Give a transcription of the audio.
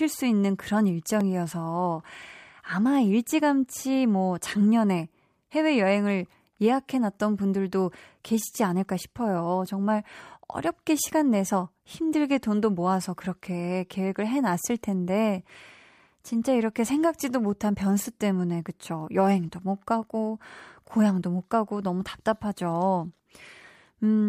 수 있는 그런 일정이어서 아마 일찌감치 뭐 작년에 해외여행을 예약해놨던 분들도 계시지 않을까 싶어요. 정말 어렵게 시간 내서 힘들게 돈도 모아서 그렇게 계획을 해놨을 텐데, 진짜 이렇게 생각지도 못한 변수 때문에, 그쵸? 여행도 못 가고, 고향도 못 가고, 너무 답답하죠. 음,